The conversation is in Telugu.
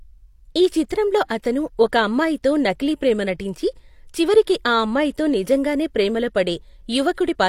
ఈ చిత్రంలో అతను ఒక అమ్మాయితో నకిలీ ప్రేమ నటించి, చివరకి ఆ అమ్మాయితో నిజంగానే ప్రేమలో పడే యువకుడి